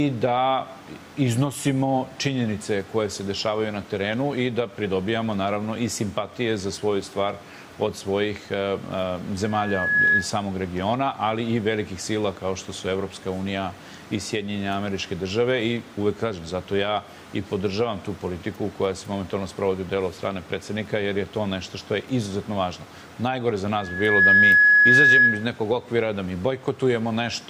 da iznosimo činjenice koje se dešavaju na terenu i da pridobijamo naravno i simpatije za svoju stvar od svojih e, e, zemalja iz samog regiona, ali i velikih sila kao što su Evropska unija i Sjedinjenje američke države i uvek kažem, zato ja i podržavam tu politiku koja se momentalno sprovodi u delu od strane predsednika, jer je to nešto što je izuzetno važno. Najgore za nas bi bilo da mi izađemo iz nekog okvira, da mi bojkotujemo nešto...